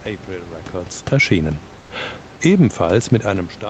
April Records erschienen. Ebenfalls mit einem